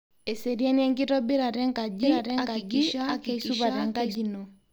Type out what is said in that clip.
eseriani enkitobirata enkaji akikisha keisupat enkaji ino